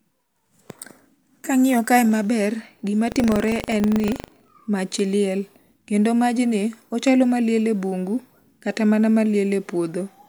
Kang'iyo kae maber gimatimore en ni mach liel. Kendo majni ochalo maliel e bungu kata mana maliel e puodho.